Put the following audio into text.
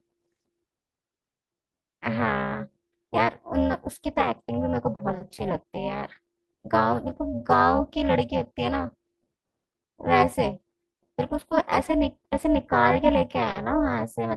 हाँ यार उन उसकी तो एक्टिंग भी मेरे को बहुत अच्छी लगती है यार गांव बिल्कुल गांव की लड़की होती है ना वैसे बिल्कुल उसको ऐसे निक, ऐसे निकाल के लेके आया ना वहां से